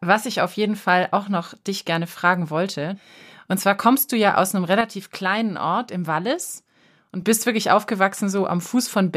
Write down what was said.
was ich auf jeden Fall auch noch dich gerne fragen wollte, und zwar kommst du ja aus einem relativ kleinen Ort im Wallis und bist wirklich aufgewachsen so am Fuß von